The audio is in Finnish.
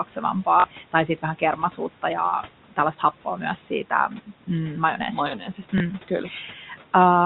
juoksevampaa. Tai sitten vähän kermasuutta ja tällaista happoa myös siitä mm, majoneesista. Majoneesista, mm. kyllä. Äh,